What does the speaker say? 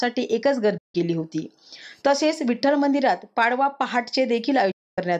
एकच गर्दी केली होती तसेच विठ्ठल मंदिरात पाडवा पहाटचे देखील आयोजन करण्यात